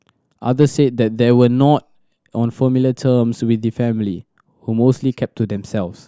others said that they were not on familiar terms with the family who mostly kept to themselves